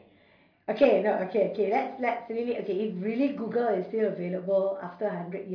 okay no okay K let's let's really okay if really google is still available after a hundred